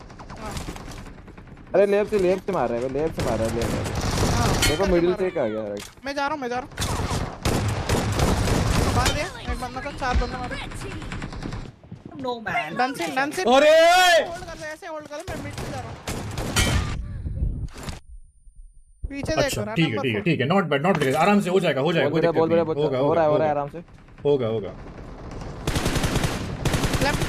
अरे लेफ्ट से लेफ्ट से मार रहा है वो लेफ्ट से मार रहा है लेफ्ट हाँ, देखो मिडिल से एक आ गया राइट मैं जा रहा हूं मैं जा रहा हूं मार दे एक बंदा का चार बंदे मार नो मैन डन से डन से अरे होल्ड कर ऐसे होल्ड कर मैं मिड से जा रहा हूं पीछे अच्छा, देखो अच्छा, ठीक है ठीक है ठीक है नॉट बैड नॉट बैड आराम से हो जाएगा हो जाएगा कोई दिक्कत नहीं होगा हो रहा है हो रहा है आराम से होगा होगा लेफ्ट